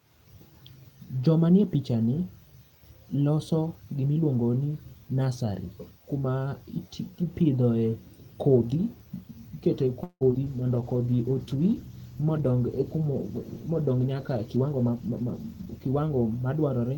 joma nie pichani loso gimi iluong'o ni nursery kuma ipidhoe kodhi, ikete kodhi mondo kodhi otwi modong' nyaka kiwango madwarore